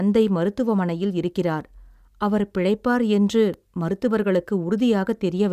தந்தை மருத்துவமனையில் இருக்கிறார், அவர் பிழைப்பார் என்று மருத்துவர்களுக்கு உறுதியாக தெரியவில்லை.